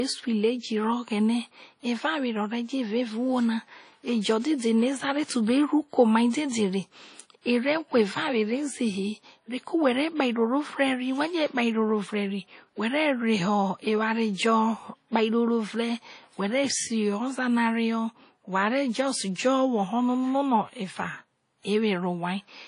soile jiri oghene who re kpa iroro vre ejo who ve kpa iroro vre ra wha re just jo woho no eva be